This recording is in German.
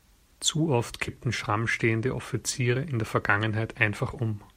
Zu oft kippten stramm stehende Offiziere in der Vergangenheit einfach um.